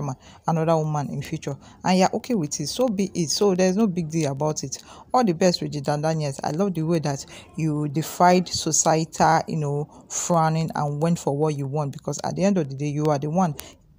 man, another woman in future, and you're okay with it. So be it. So there's no big deal about it. All the best, Reggie Dandanias. I love the way that you defied societal, you know, frowning and went for what you want because at the end of the day you are the one